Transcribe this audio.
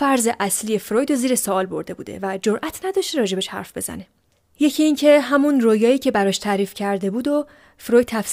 فرض اصلی فروید زیر سوال برده بوده و جرأت نداشته راجبش حرف بزنه یکی اینکه همون رویایی که براش تعریف کرده بود و فروید تفسیری